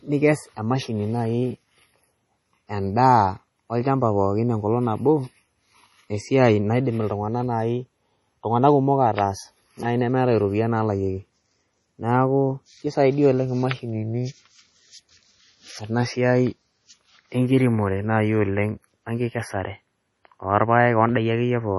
nikes temashini nai endaa olchamba pookin enkolong nabo esiai naidim iltung'anak nai iltung'anak kumok ataas nemeetai iropiani naalakieki neeku kisaidia oleng' imashinini ena siai enkiremore naai oleng wenkikesare olpaek oondaiki akeyie